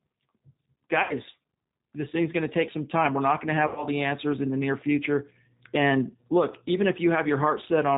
guys, this thing's going to take some time. We're not going to have the answers in the near future. And look, even if you have your heart set